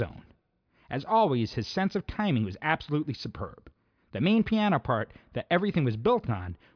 own. As always, his sense of timing was absolutely superb. The main piano part that everything was built on